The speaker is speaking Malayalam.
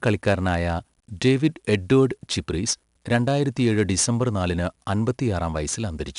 കളിക്കാരനായ ഡേവിഡ് എഡ്വേർഡ് ചിപ്പ് റീസ് രണ്ടായിരത്തിയേഴ് ഡിസംബർ നാലിന് അമ്പത്തിയാറാം വയസ്സിൽ അന്തരിച്ചു.